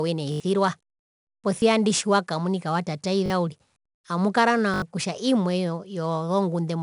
owina eisirwa posia indi tjiwakamunika awatataisa uri amukara na kutja imwe yozongunde